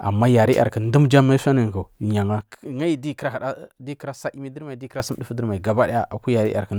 ama yariyarku dum giu amentionuri ku yu anga aiyi diu kura sa’a emi durmai gul kura sumdufu durimal aku yariyarku